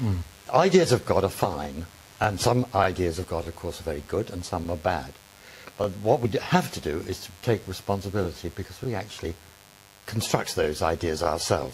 Mm. Ideas of God are fine, and some ideas of God, of course, are very good, and some are bad. But what we have to do is to take responsibility because we actually construct those ideas ourselves.